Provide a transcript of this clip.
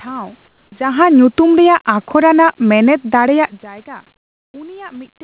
ᱴᱷᱟᱣ ᱡᱟᱦᱟᱸ ᱧᱩᱛᱩᱢ ᱨᱮᱭᱟᱜ ᱟᱠᱷᱚᱨ ᱟᱱᱟᱜ ᱢᱮᱱᱮᱫ ᱫᱟᱲᱮᱭᱟᱜ ᱡᱟᱭᱜᱟ, ᱩᱱᱤᱭᱟᱜ ᱢᱤᱫᱴᱟᱝ